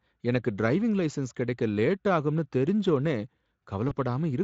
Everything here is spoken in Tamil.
எனக்கு டிரைவிங் லைசென்ஸ் கடெக்க லேட் ஆகும்னு தெரிஞ்சஒன்னே கவலைப்படாம